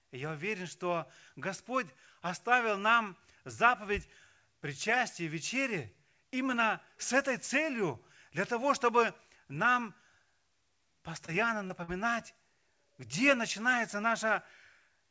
И я уверен, что Господь оставил нам заповедь причастия вечери именно с этой целью, для того, чтобы нам постоянно напоминать, где начинается наша